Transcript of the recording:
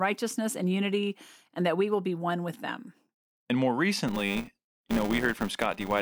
righteousness and unity, and that we will be one with them. And more recently, you know, we heard from Scott D. Whiting